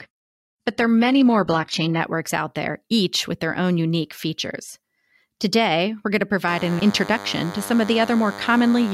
but there are many more blockchain networks out there, each with their own unique features. Today, we're going to provide an introduction to some of the other more commonly